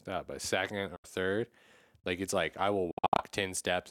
up. But second or third, like it's like I will walk ten steps and